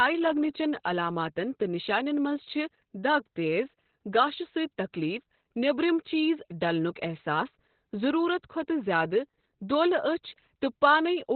كھٕہہ لگنٕہ چین علاماتن تہٕ نِشانین منٛز چھِ دگ تیٖز گاشہِ سۭتۍ تکلیٖف نیبرِم چیزڈلنٗك احساس، ضروٗرت کھۄتہٕ زیٛادٕ دولہٕ أچھ تہٕ پانے